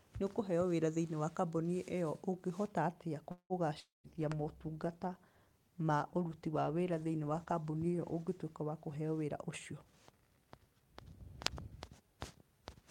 ni ũkũheo wĩra thĩinĩ wa kambuni ĩyo, ũngĩhota atĩa kũgacĩrithia maũtungata ma ũruti wa wĩra thĩinĩ wa kambuni ĩyo ũngĩtuĩka wa kũheo wĩra ũcio.